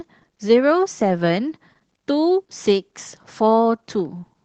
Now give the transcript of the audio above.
zero seven two six four two